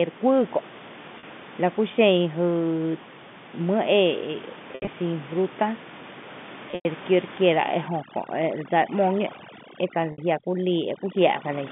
re kuýy kö’ la kú xen jy mýyý e xin frúta ere kiǿ re kiera, ejö kö’ edsal ´mo ñǿ’ eajia’ kuli jiaa’ Kali